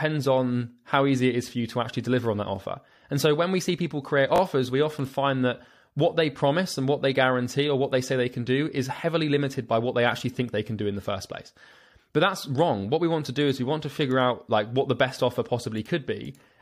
depends on how easy it is for you to actually deliver on that offer. And so when we see people create offers, we often find that what they promise and what they guarantee or what they say they can do is heavily limited by what they actually think they can do in the first place. But that's wrong. What we want to do is we want to figure out like what the best offer possibly could be.